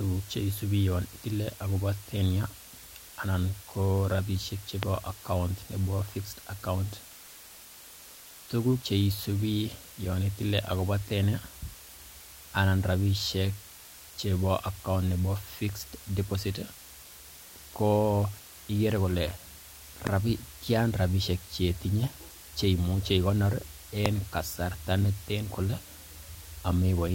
tuguk che isubi yon itile agobo tenure anan ko rabisiek chebo account nebo fixed diposit? Tuguk che isubi yon itile agobo tenure anan rabishek chebo account nebo fixed deposit ko igere kole tyan rabishek che itinye che imuche ikonor en kasarta neten kole ameboishen,